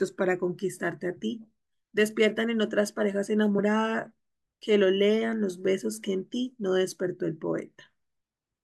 para conquistarte a ti, despiertan en otras parejas enamoradas que lo lean los besos que en ti no despertó el poeta.